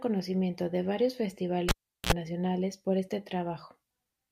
reconocimiento de varios festivales internacionales por este trabajo.